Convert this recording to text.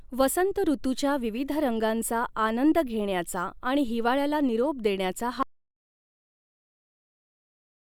वसंत ऋतूच्या विविध रंगांचा आनंद घेण्याचा आणि हिवाळ्याला निरोप देण्याचा हा